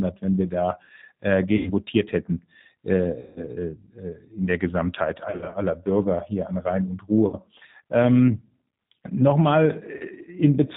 wenn wir da äh, gegen votiert hätten äh, äh, äh, in der Gesamtheit aller, aller Bürger hier an Rhein und Ruhr. Ähm, Nochmal äh, in Bezug